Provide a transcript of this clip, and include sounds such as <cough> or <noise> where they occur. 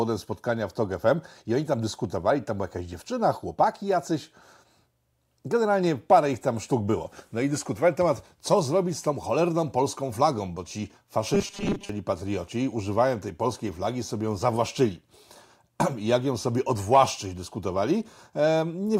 powodem spotkania w TOG FM i oni tam dyskutowali, tam była jakaś dziewczyna, chłopaki jacyś. Generalnie parę ich tam sztuk było. No i dyskutowali temat, co zrobić z tą cholerną polską flagą, bo ci faszyści, czyli patrioci, używając tej polskiej flagi, sobie ją zawłaszczyli. <clears throat> i jak ją sobie odwłaszczyć, dyskutowali. Nie